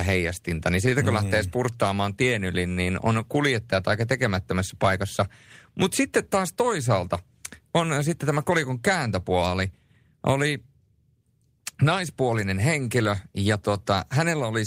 heijastinta, niin siitä kun niin. mm. lähtee spurttaamaan tien yli, niin on kuljettajat aika tekemättömässä paikassa. Mutta sitten taas toisaalta on sitten tämä kolikon kääntöpuoli. Oli naispuolinen henkilö ja tota, hänellä oli